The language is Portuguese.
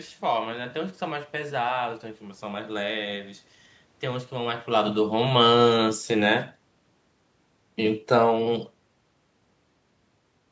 formas, né? Tem uns que são mais pesados, tem uns que são mais leves, tem uns que vão mais pro lado do romance, né? Então,